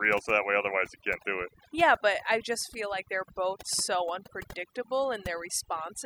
real, so that way, otherwise, you can't do it. Yeah, but I just feel like they're both so unpredictable in their responses